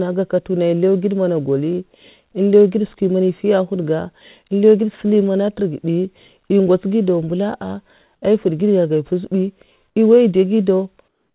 agaka ntuna n'lew ged mana goli n'lew skwi mana'ng ehn'fiya hwud'ga n'lew nged suli mana ntriy ga bi' ehn ngwots gidau mbela ai ga mfwud gedga mpezh bi eh nwaiy dwo gidau